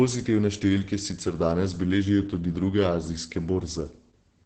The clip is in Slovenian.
Pozitivne številke sicer danes beležijo tudi druge azijske borze.